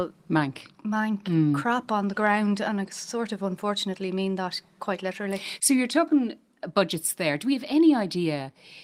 mank mank mm. crap on the ground and I sort of unfortunately mean that quite literally. So you're talking budgets there. Do we have any idea